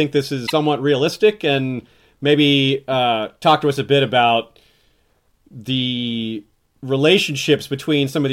think this is somewhat realistic and maybe uh, talk to us a bit about the relationships between some of